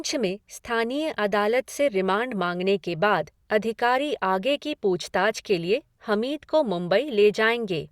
में स्थानीय अदालत से रिमांड माँगने के बाद, अधिकारी आगे की पूछताछ के लिए हमीद को मुंबई ले जाएँगे।